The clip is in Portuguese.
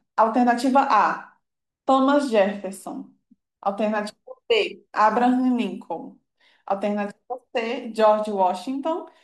Alternativa A. Thomas Jefferson. Alternativa B, Abraham Lincoln. Alternativa C, George Washington.